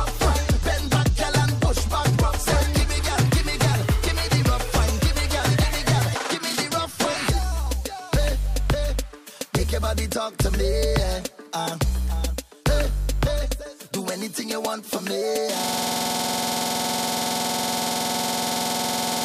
Nobody talk to me. Uh, uh, hey, hey, do anything you want for me.